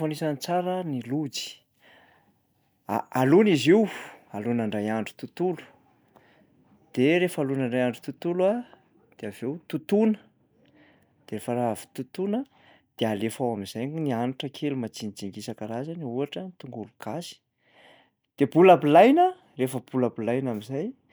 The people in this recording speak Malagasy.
anisan'ny tsara ny lojy a- alona izy io, alona ndray andro tontolo. De rehefa alona ndray andro tontolo a, de avy eo totoina, de rehefa raha avy totoina de alefa ao am'zay ny hanitra kely majinijinika isan-karazany ohatra tongolo gasy de bolabolaina, rehefa bolabolaina am'zay